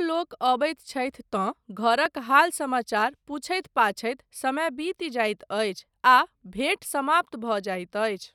लोक अबैत छथि तँ घरक हाल समाचार पुछैत पाछैत समय बीति जाइत अछि आ भेट समाप्त भऽ जाइत अछि।